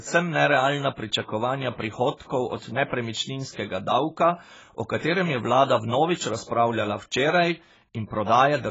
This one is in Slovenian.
predvsem nerealna pričakovanja prihodkov od nepremičninskega davka, o katerem je vlada vnovič razpravljala včeraj, in prodaje